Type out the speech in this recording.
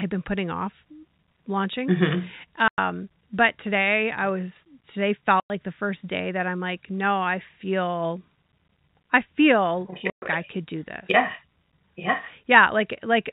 been putting off launching, mm-hmm. um, but today I was, today felt like the first day that I'm like, no, I feel, I feel, like I could do this. Yeah. Yeah. Yeah, like like